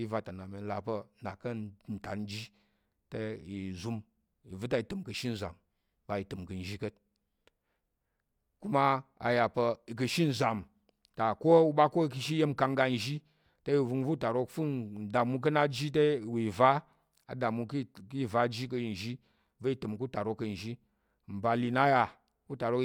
iva ta mi là pa̱ nna ka̱ ntán ji te ìzum iva̱ ta i təm ka̱ ashe nzam ba i təm ka̱ nzhi ka̱t kuma ka̱ ashe nza̱m ta ko u ɓa ko ka̱ ashe iya̱mkang iga nzhi te i va̱ngva̱ utarok ku damu ká̱ na ji te ìva ka̱ nzhi a damu ká̱ ìva ji, mbali nnà yà